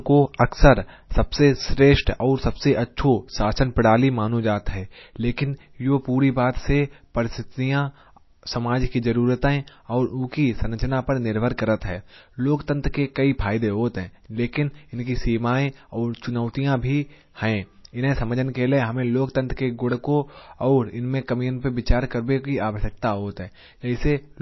को अक्सर सबसे श्रेष्ठ और सबसे अच्छा शासन प्रणाली माना जाता है। लेकिन यह पूरी तरह से सफल तभी होता है। जब समाज की जरूरत और उनकी संरचना पर निर्भर करता है। लोकतंत्र के कई फायदे होते हैं लेकिन इनकी सीमाएं और चुनौतियां भी हैं। इन्हें समझने के लिए हमें लोकतंत्र के गुण और इनमें कमी पर विचार करने की आवश्यकता होती है।